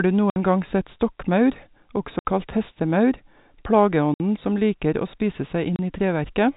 du noen gang sett stokkmaur , også kalt hestemaur , plageånden som liker å spise seg inn i treverket?